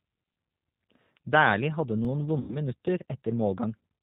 Dæhlie hadde noen vonde minutter etter målgang.